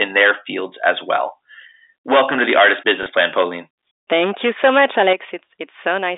in their fields as well. Welcome to the Artist Business Plan, Pauline. Thank you so much, Alex. It's, it's so nice